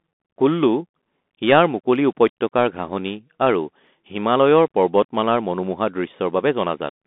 কুল্লু ইয়াৰ মুকলি উপত্যকাৰ ঘাঁহনি আৰু হিমালয়ৰ পৰ্বতমালাৰ মনোমোহা দৃশ্যৰ বাবে জনাজাত।